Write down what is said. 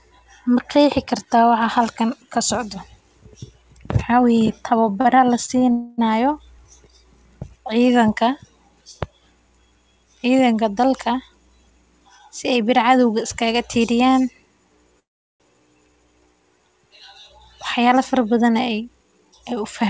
Ma qeexi kartaa waxa halkan kasocdo waxa waye tabaara lasiinayo ciidanka dalka si aay beri cadoowga iskaaga reeban wax